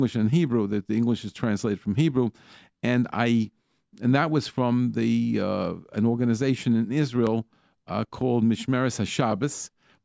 and Hebrew, that the English is translated from Hebrew. And I and that was from the uh, an organization in Israel uh, called Mishmeres HaShabbos,